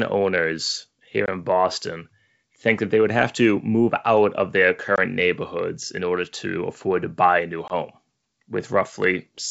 owners here in Boston think that they would have to move out of their current neighborhoods in order to afford to buy a new home with roughly